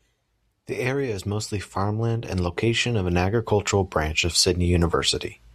The area is mostly farmland and location of an agricultural branch of Sydney University.